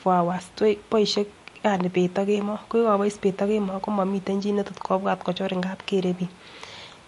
four hours akobais bet agemo komamiten chi netot kobwa kochor amun Gere bik